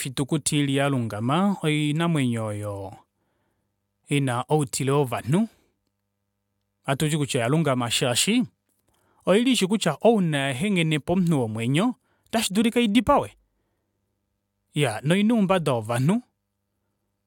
oifutukuti ili yalungamaa, oinamwenyo oyo ina outile wovanhu. Ohatuti kutya oyalungama shaashi oili ishi kutya ouna ya enghene pomunhu womwenyo, ota shidulika idipawe. Iyaa! Noina oumbada wovanhu